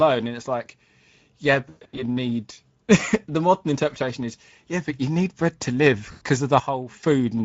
alone. And it's like, yeah, but you need. the modern interpretation is, yeah, but you need bread to live because of the whole food